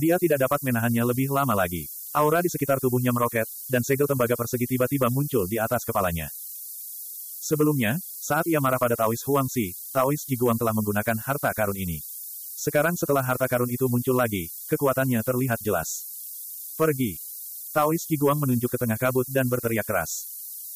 Dia tidak dapat menahannya lebih lama lagi. Aura di sekitar tubuhnya meroket, dan segel tembaga persegi tiba-tiba muncul di atas kepalanya. Sebelumnya, saat ia marah pada Taois Huangsi, Taois Guang telah menggunakan harta karun ini. Sekarang setelah harta karun itu muncul lagi, kekuatannya terlihat jelas. Pergi. Taois Guang menunjuk ke tengah kabut dan berteriak keras.